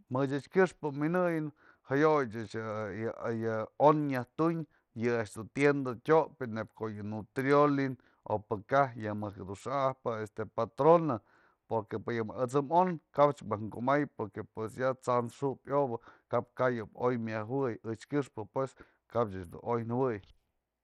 Më yë ech kyëxpë mynëyën jayo'ya ech yë-yë on nyaj tun yë a'ax dun tienda tyopë, neyb ko'o yë nutrioli o pëka'aj yë mëjk dun xa'ajpë este patrona porque pë yë mejk atsë'ëm on ka'ap mëjk kumay porque t'san xu'upë yobä kap ka'ay oy myajëwëy ech këxpë pues, kap ech dun oy nëwëy.